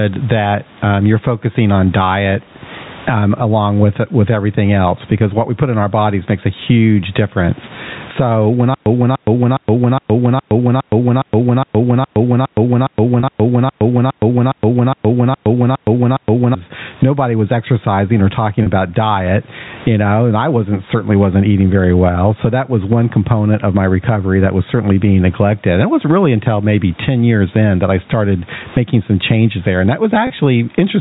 good that um, you're focusing on diet um, along with with everything else because what we put in our bodies makes a huge difference. So when I was nobody was exercising or talking about diet you know, and I wasn't certainly wasn't eating very well. So that was one component of my recovery that was certainly being neglected. And it was not really until maybe 10 years in that I started making some changes there. And that was actually